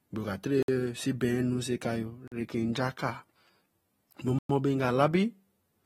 bae oka tere see ben anu sai kayo re ken jarka momo bae ma